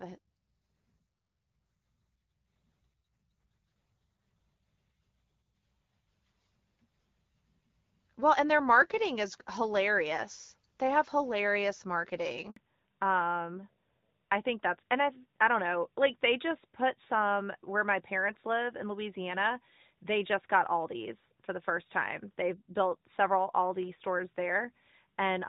it. Well, and their marketing is hilarious. They have hilarious marketing. Um, I think that's and I I don't know. Like they just put some where my parents live in Louisiana, they just got Aldi's for the first time. They've built several Aldi stores there and